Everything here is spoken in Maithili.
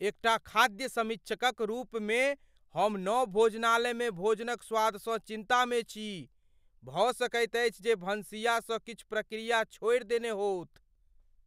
एकटा खाद्य समीक्षक क रूप मे हम नव भोजनालयमे भोजनक स्वादसँ चिन्ता मे छी भऽ सकैत अछि जे भनसिया सँ किछु प्रक्रिया छोड़ि देने होथु।